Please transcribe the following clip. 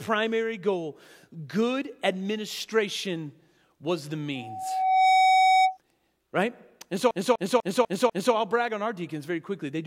primary goal, good administration was the means. Right? And so I'll brag on our deacons very quickly. They